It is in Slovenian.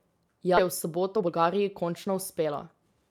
je v soboto v Bolgariji končno uspelo.